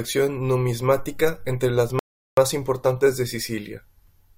colección numismática entre las más importantes de Sicilia.